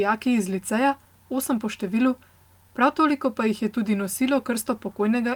dijaki iz liceja, osem po številu, prav toliko pa jih je tudi nosilo krsto pokojnega